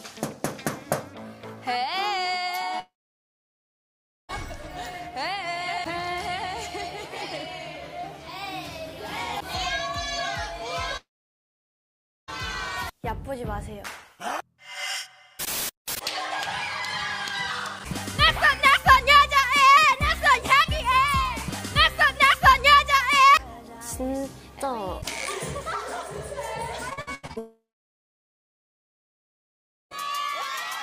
야쁘지 마세요. 낯선 낯선 여자애 낯선 향기애 낯선 낯선 여자애 진짜